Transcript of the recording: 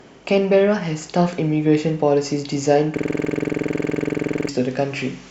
Canberra has tough immigration policies designed to to the country